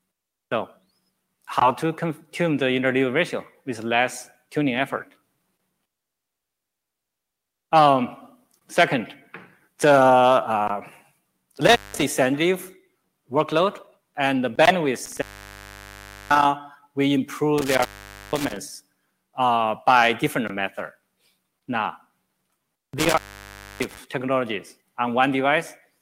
So how to tune the interleave ratio with less tuning effort? Um, second, the uh, sensitive workload and the bandwidth now, we improve performance uh, by different method. Now, they technologies. On one device,